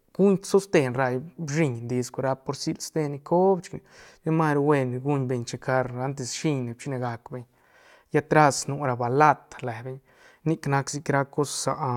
ruñ toste ne rall bsiñ disc rap la por sila ste ni coob chic ten mas ru buen guñ checar antes shiñne chine gac beñ lla tras nu ra balat re beñ nic nac sic nac sic cos